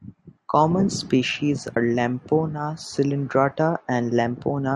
Common species "Lampona cylindrata" and "Lampona